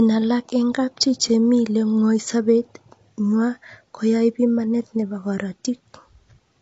alak eng kapchi che mi le ngoi sapet nywa koai pimanet nepo korotik